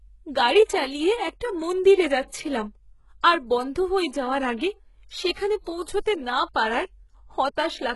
গাড়ি চালিয়ে একটা মন্দিরে যাচ্ছিলাম আর বন্ধ হয়ে যাওয়ার আগে সেখানে পৌঁছতে না পারায় হতাশ